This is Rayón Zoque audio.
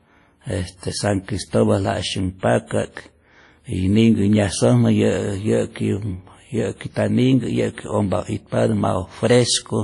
este san cristobal ja'syanh paka'k, y ninhkä nyasojmä yä yä'ki yä'ki nta ninhkä, yäki ompa itpatä, mau fresco,